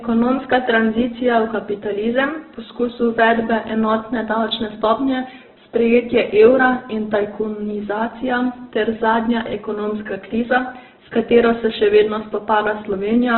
Ekonomska tranzicija v kapitalizem, poskus uvedbe enotne davčne stopnje, sprejetje evra in tajkunizacija ter zadnja ekonomska kriza, s katero se še vedno spopada Slovenija,